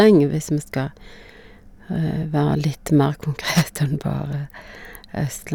hvis vi skal være litt mer konkret enn bare østlandsk.